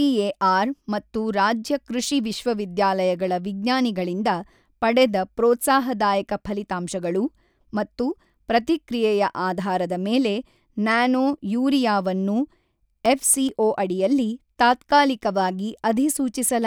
ICAR ಮತ್ತು ರಾಜ್ಯ ಕೃಷಿ ವಿಶ್ವವಿದ್ಯಾಲಯಗಳ ವಿಜ್ಞಾನಿಗಳಿಂದ ಪಡೆದ ಪ್ರೋತ್ಸಾಹದಾಯಕ ಫಲಿತಾಂಶಗಳು ಮತ್ತು ಪ್ರತಿಕ್ರಿಯೆಯ ಆಧಾರದ ಮೇಲೆ ನ್ಯಾನೊ ಯೂರಿಯಾವನ್ನು ಎಫ್ಸಿಒ ಅಡಿಯಲ್ಲಿ ತಾತ್ಕಾಲಿಕವಾಗಿ ಅಧಿಸೂಚಿಸಲಾಗಿದೆ.